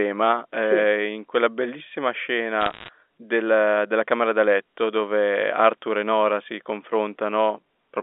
problema eh, sì. in quella bellissima scena del, della camera da letto dove Arthur e Nora si confrontano proprio